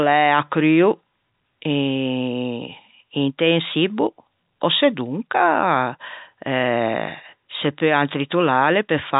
à cruo eh inte un çibbo ò sedonca se peuan tritollâle pe fâ